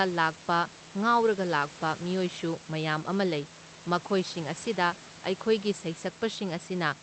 ꯂꯥꯛꯄ ꯉꯥꯎꯔꯒ ꯂꯥꯛꯄ ꯃꯤꯑꯣꯢꯁꯨ ꯃꯌꯥꯝ ꯑꯃ ꯂꯩ, ꯃꯈꯣꯏꯁꯤꯡ ꯑꯁꯤꯗ ꯑꯩꯈꯣꯏꯒꯤ ꯁꯩꯁꯛꯄꯁꯤꯡ ꯑꯁꯤꯅ